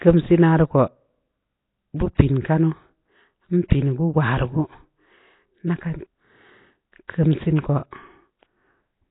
Keumsii aah rii ko, beu pen kanu, npen ni gu waarii gu, nda kan, keumsin ko,